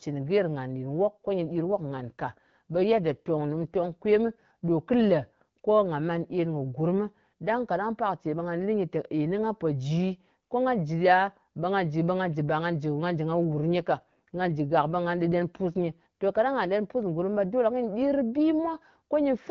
cɨn ger ngan nɗin wok, ko nyɨ ɗir wok ngan ka. Ɓe yedda tòng nè mù tong kwemɨ, ɗo kɨ lè ko nga man en kɨ gurm. Ɗang kaɗang pak ce ɓe nga lɨ nyi tè èy nɨ nga pò ji, ko nga jɨ ɗa, ɓe nag ji, ɓe nga jɨ nga wùr nyɨ ka. Nga jɨ gàk, ɓe nga ɗɨ ɗen pus nyɨ. To, kaɗang nga ɗen pu ngurm ɓe ɗole kɨy ɗir bi mwa, ko nyɨ fet